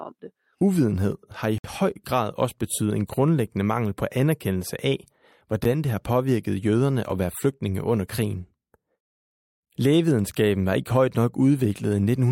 om det. Uvidenhed har i høj grad også betydet en grundlæggende mangel på anerkendelse af, hvordan det har påvirket jøderne at være flygtninge under krigen. Lægevidenskaben var ikke højt nok udviklet i